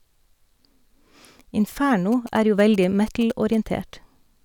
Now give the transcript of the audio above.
- Inferno er jo veldig metalorientert.